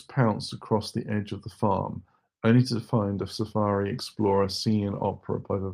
pounced across the edge of the farm, only to find a safari explorer singing an opera by